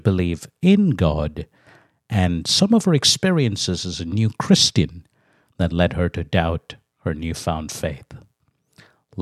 believe in God and some of her experiences as a new Christian that led her to doubt her newfound faith.